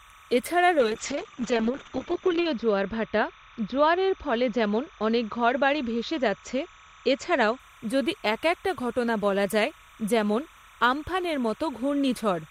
এছাড়া রয়েছে যেমন উপকূলীয় জোয়ার ভাটা, জোয়ারের ফলে যেমন অনেক ঘরবাড়ি ভেসে যাচ্ছে, এছাড়াও যদি এক একটা ঘটনা বলা যায়, যেমন আমফানের মতো ঘূর্ণঝড়।